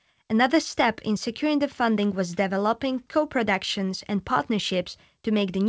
Another step in securing the funding was developing co productions and partnerships to make the